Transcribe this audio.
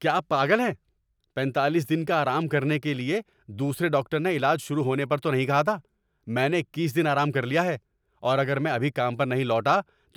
کیا آپ پاگل ہیں؟ پینتالیس دن کا آرام کرنے کے لیے دوسرے ڈاکٹر نے علاج شروع ہونے پر تو نہیں کہا تھا۔ میں نے اکیس دن آرام کر لیا ہے اور اگر میں ابھی کام پر نہیں لوٹا